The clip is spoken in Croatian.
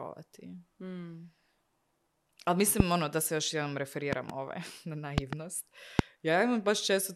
vjerovati. Mm. Ali mislim ono, da se još jednom referiram ove na naivnost. Ja imam baš često